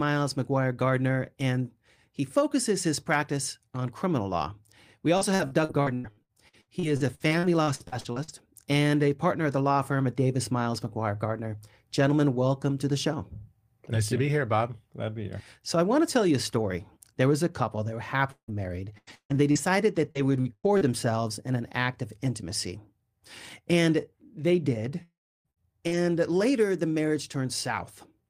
Miles McGuire Gardner, and he focuses his practice on criminal law. We also have Doug Gardner. He is a family law specialist and a partner at the law firm of Davis Miles McGuire Gardner. Gentlemen, welcome to the show. Thank nice you. to be here, Bob. Glad to be here. So, I want to tell you a story. There was a couple, they were happily married, and they decided that they would record themselves in an act of intimacy. And they did. And later, the marriage turned south.